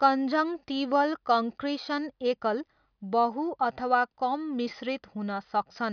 Conjunctival concretion एकल, बहु, अथवा कम मिश्रित हुन सक्छन्।